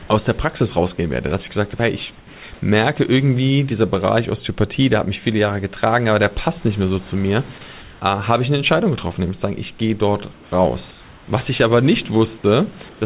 aus der Praxis rausgehen werde, dass ich gesagt habe, hey, ich merke irgendwie dieser Bereich Osteopathie, der hat mich viele Jahre getragen, aber der passt nicht mehr so zu mir, äh, habe ich eine Entscheidung getroffen, nämlich zu sagen, ich gehe dort raus. Was ich aber nicht wusste, dass